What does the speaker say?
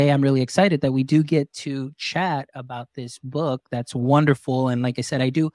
I'm really excited that we do get to chat about this book. That's wonderful. And like I said, I do